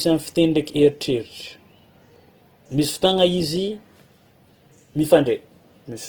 am'fiteny ndraiky eritreritra: misy fotoagna izy mifandray, misy